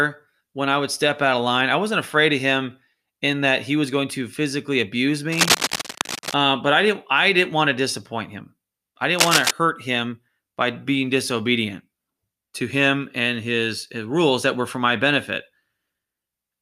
when I would step out of line. I wasn't afraid of him in that he was going to physically abuse me. Uh, but I didn't I didn't want to disappoint him. I didn't want to hurt him by being disobedient to him and his, his rules that were for my benefit.